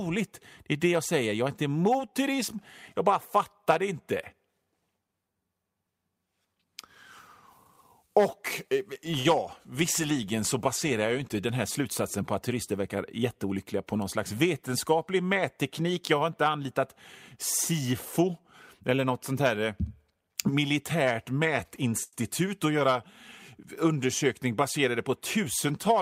roligt? Det är det jag säger. Jag är inte emot turism, jag bara fattar det inte. Och eh, ja, visserligen så baserar jag inte den här slutsatsen på att turister verkar jätteolyckliga på någon slags vetenskaplig mätteknik. Jag har inte anlitat SIFO eller något sånt här eh, militärt mätinstitut och göra undersökning baserade på tusentals